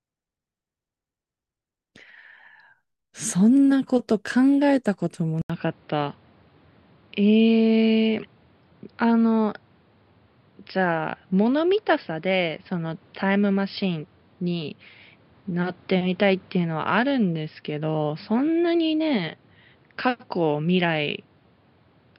そんなこと考えたこともなかった。ええあの、じゃあ、物見たさで、そのタイムマシンになってみたいっていうのはあるんですけど、そんなにね、過去、未来